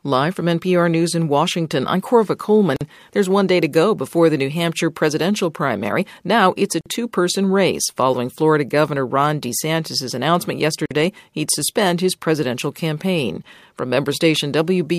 Live from NPR News in Washington, I'm Korva Coleman. There's one day to go before the New Hampshire presidential primary. Now it's a two person race following Florida Governor Ron DeSantis' announcement yesterday he'd suspend his presidential campaign. From member station WBUR,